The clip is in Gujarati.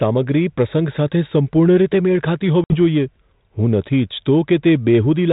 સામગ્રી પ્રસંગ સાથે સંપૂર્ણ રીતે મેળ ખાતી હોવી જોઈએ. હું નથી ઈચ્છતો કે તે બેહુદી